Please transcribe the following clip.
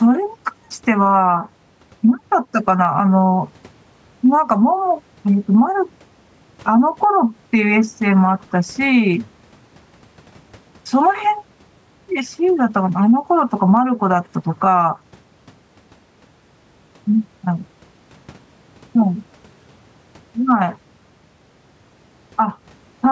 れに関しては、何だったかなあの、なんか、もも、えっと、まるあの頃っていうエッセイもあったし、その辺でシールだったかな、あの頃とかマルコだったとか、うんうんはい。あ、